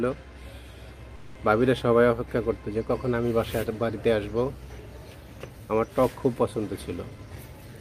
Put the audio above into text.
ভাবিরা সবাই অপেক্ষা করতো যে কখন আমি বাসায় বাড়িতে আসব আমার টক খুব পছন্দ ছিল